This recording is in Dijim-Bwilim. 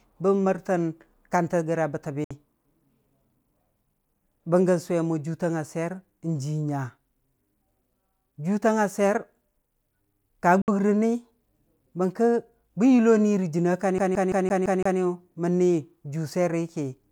bən mərtən kantə gəra bətəbi, bənggə sʊwe mo juutang a swiyer n'jii nya. Juutang a swiyer ka gugrə ni, bəngkə bən yullo ni rə jɨna kaniyu mən ni juu swiyeri ki,